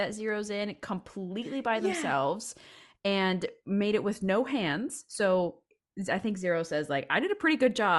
that zeroes in completely by themselves yeah. and made it with no hands. So I think Zero says like I did a pretty good job